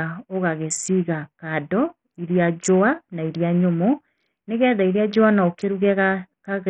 ũgagĩciaga kando, ĩrĩa njũwa na irĩa nyũmũ, nĩgetha irĩa njowa no ũkĩruge